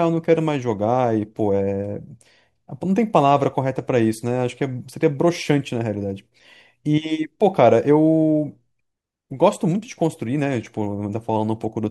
eu não quero mais jogar, e, pô, é... não tem palavra correta pra isso, né? Acho que é- seria broxante, na realidade. E, pô, cara, eu gosto muito de construir, né? Tipo, ainda falando um pouco do